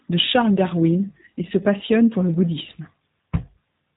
de Charles Darwin et se passionne pour le bouddhisme.